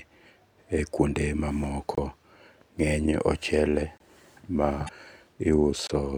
e kuonde mamoko. Ng'eny ochele ma iuso